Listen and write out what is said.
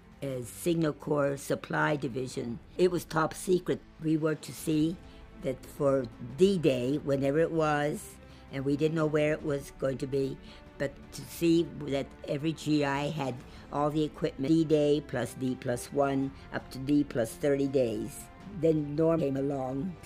uh, Signal Corps Supply Division. It was top secret. We were to see that for D-Day, whenever it was, and we didn't know where it was going to be, but to see that every GI had all the equipment D Day plus D plus one up to D plus 30 days. Then Normandy came along,